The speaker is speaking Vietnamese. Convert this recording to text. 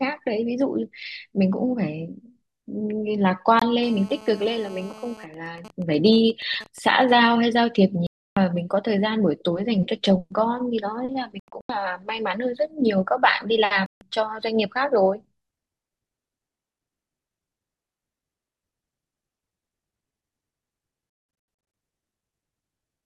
khác đấy ví dụ mình cũng phải ừ, lạc quan lên mình tích cực lên là mình cũng không phải là phải đi xã giao hay giao thiệp nhiều hoặc là mình có thời gian buổi tối dành cho chồng con thì đó là mình cũng là may mắn hơn rất nhiều các bạn đi làm cho doanh nghiệp khác rồi